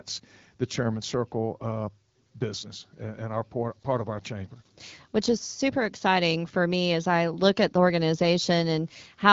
the Chairman Circle uh, business and our part, of our chamber. Which is super exciting for me as I look at the organization and how